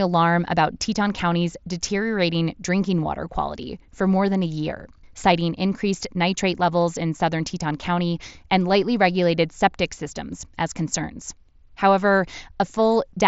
alarm about Teton County's deteriorating drinking water quality for more than a year, citing increased nitrate levels in southern Teton County and lightly regulated septic systems as concerns. However, a full